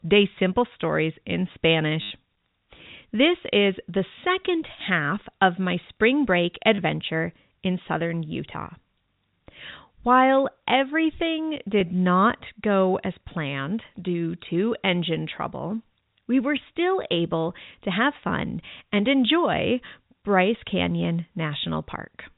de Simple Stories in Spanish. This is the second half of my spring break adventure in southern Utah. While everything did not go as planned due to engine trouble, we were still able to have fun and enjoy Bryce Canyon National Park.